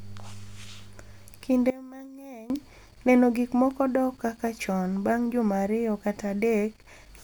Kinde mang’eny, neno gik moko dok kaka chon bang’ juma 2 kata 3